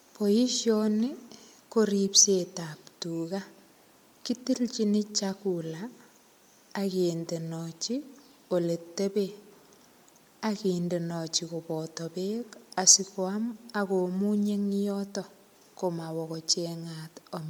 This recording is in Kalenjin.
Boisioni ko ripsetab tuga kitilchini chakula ak kindenochi oleteben. Ak kindenochi koboto beek asikoam ak komuny eng yotok komawo kochengat